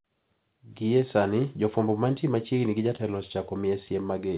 Gie sani jofwambo mantie machiegni gi jatelono osechako miye siem mager.